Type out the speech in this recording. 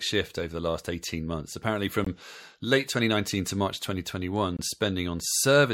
shift over the last eighteen months. Apparently, from late 2019 to March 2021, spending on services